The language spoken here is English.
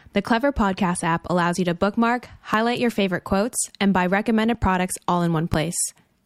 The Clever Podcast app allows you to bookmark, highlight your favorite quotes, and buy recommended products all in one place.